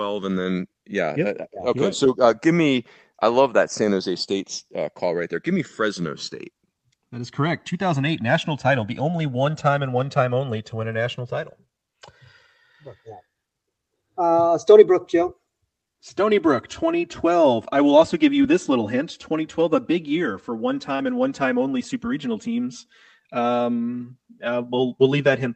and then yeah. Yep. Uh, okay, right. so uh, give me. I love that San Jose State uh, call right there. Give me Fresno State. That is correct. 2008 national title, the only one time and one time only to win a national title. How about that? Uh, Stony Brook, Joe. Stony Brook 2012. I will also give you this little hint 2012, a big year for one time and one time only super regional teams. Um, uh, we'll, we'll leave that hint